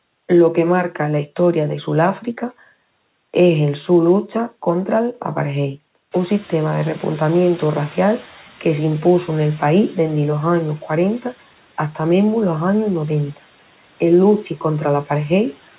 Lo que marca la Estoria de Suláfrica es el su lucha contra'l apartheid, un sistema de repuntamientu razial que s'impusu nel país dendi los añus quarenta hata mesmu los añus noventa. El luchi contra'l apartheid